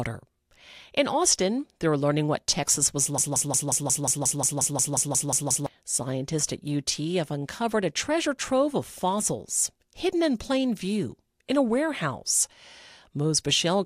In Austin, they're learning what Texas was Scientists at UT have uncovered a treasure trove of fossils hidden in plain view in a warehouse. Mose Buchele